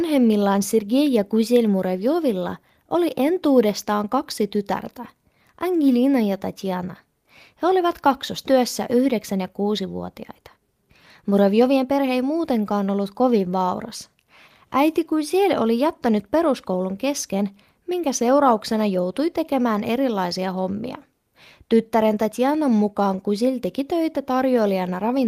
vanhemmillaan Sergei ja Kuzil Muraviovilla oli entuudestaan kaksi tytärtä, Angelina ja Tatjana. He olivat kaksosten syntyessä 9- ja 6-vuotiaita. Muraviovien perhe ei muutenkaan ollut kovin vauras. Äiti Kuzil oli jättänyt peruskoulun kesken – minkä seurauksena joutui tekemään erilaisia hommia. Tyttären Tatjanan mukaan Kusil teki töitä tarjoilijana